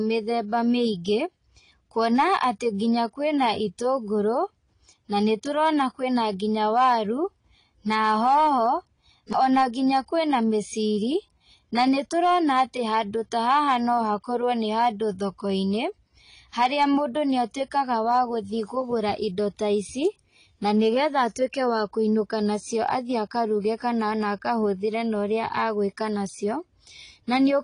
mĩthemba mĩingĩ, kuona atĩ nginya kwĩna itũngũrũ, na nĩtũrona kwĩna nginya waru, na hoho, ona nginya kwĩna mĩciri, na nĩtũrona atĩ handũ ta haha nohakorwo nĩhandũ thokoinĩ, harĩa mũndũ nĩatuĩkaga wa gũthi kũgũra indo ta ici, na nĩgetha atuĩke wa kuinũka nacio athĩ akaruga kana ona akahũthĩre na ũrĩa agwĩka nacio, na